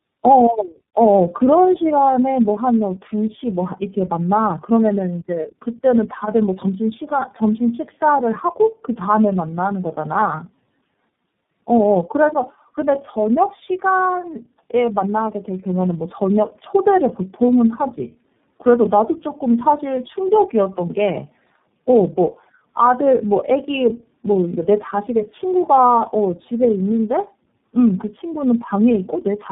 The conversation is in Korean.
어, 어, 어, 그런 시간에 뭐한 2시 뭐 하- 이렇게 만나. 그러면은 이제 그때는 다들 뭐 점심 시간, 점심 식사를 하고 그 다음에 만나는 거잖아. 어, 어, 그래서 근데 저녁 시간에 만나게 될 경우에는 뭐 저녁 초대를 보통은 하지. 그래서 나도 조금 사실 충격이었던 게 어, 뭐, 아들, 뭐, 애기, 뭐, 그러니까 내 자식의 친구가, 어, 집에 있는데, 음, 그 친구는 방에 있고, 내